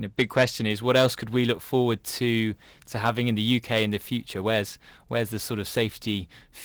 know, big question is what else could we look forward to to having in the UK in the future? Where's where's the sort of safety